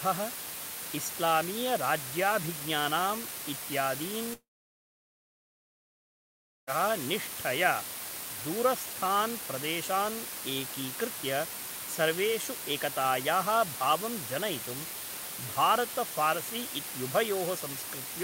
इस्लामीयराज्याभिज्ञानम् इत्यादीन् निष्ठया, दूरस्थान् प्रदेशान् एकीकृत्य, सर्वेषु एकतायाः भावं जनयितुं, भारत फ़ारसी इत्युभयोः संस्कृत्योः